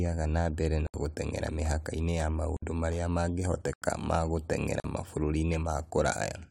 na mbere na gũteng'era mĩhaka ya maũndũ marĩa mangĩhoteka ma gũteng'era mabũrũri ma kũraya.